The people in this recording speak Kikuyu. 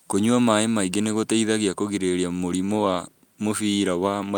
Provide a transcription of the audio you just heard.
Kũnyua maĩ maingĩ nĩgũteithagia kũgirĩria mĩrimũ wa mũbira wa